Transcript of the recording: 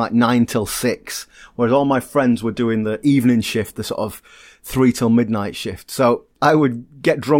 like nine till six, whereas all my friends were doing the evening shift, the sort of three till midnight shift. So I would get drunk